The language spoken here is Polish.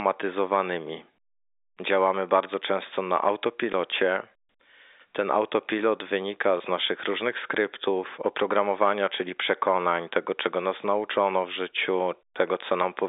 zautomatyzowanymi. Działamy bardzo często na autopilocie. Ten autopilot wynika z naszych różnych skryptów, oprogramowania, czyli przekonań, tego, czego nas nauczono w życiu, tego, co nam